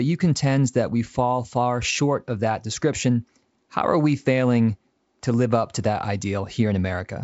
you contend that we fall far short of that description. How are we failing to live up to that ideal here in America?